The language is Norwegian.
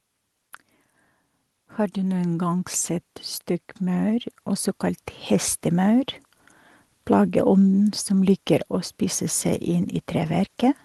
Har du noen gang sett stokkmaur, også kalt hestemaur, plageånden som liker å spise seg inn i treverket?